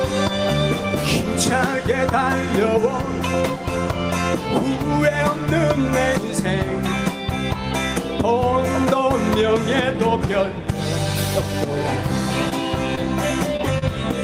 힘차게 달려온 후회 없는 내 인생 돈도 명예도 별